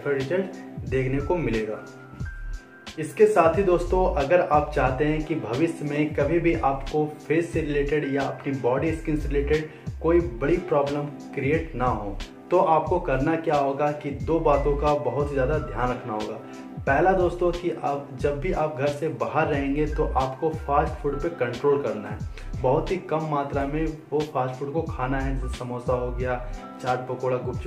perfect result देखने को मिलेगा इसके साथ ही दोस्तों अगर आप चाहते हैं कि भविष्य में कभी भी आपको फेस से रिलेटेड या अपनी बॉडी स्किन से रिलेटेड कोई बड़ी प्रॉब्लम क्रिएट ना हो तो आपको करना क्या होगा कि दो बातों का बहुत ही ज़्यादा ध्यान रखना होगा पहला दोस्तों कि आप जब भी आप घर से बाहर रहेंगे तो आपको फास्ट फूड पे कंट्रोल करना है बहुत ही कम मात्रा में वो फास्ट फूड को खाना है जैसे समोसा हो गया चाट पकौड़ा गुपचुप